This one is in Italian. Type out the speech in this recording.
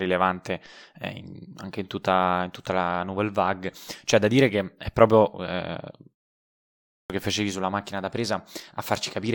rilevante eh, in, anche in tutta, in tutta, la Nouvelle Vague, cioè da dire che è proprio eh, che facevi sulla macchina da presa a farci capire,